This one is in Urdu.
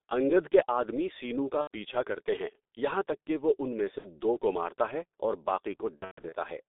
انگد کے آدمی سینو کا پیچھا کرتے ہیں یہاں تک کہ وہ ان میں سے دو کو مارتا ہے اور باقی کو ڈرا دیتا ہے۔